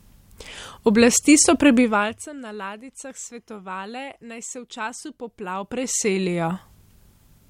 Oblasti so prebivalcem na ladjicah svetovale, naj se v času poplav preselijo.